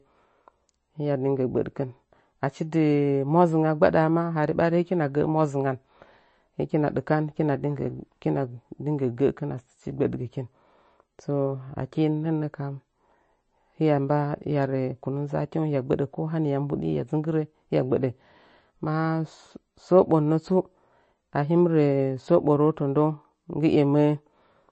hiya ringgə gbə ɗkɨn achi di mwa zingga gbaɗaa maa, hari ɓari hɨkina gə’ə mwazɨngngan hɨkina ɗikan hɨkina dɨnggə-htkina dɨ nggə gə’əkin achi gbəɗgɨkɨn so akii mənnəkam hiya mba a hiya rə kunun zaakeu hiya gbədə ka haniyami hudi hiya dzi nggɨrə hiya gɓədə maa səɓon nətsu enaəə